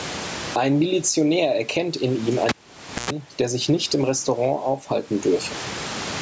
Ein Milizionär erkennt in ihm einen Juden, der sich nicht im Restaurant aufhalten dürfe.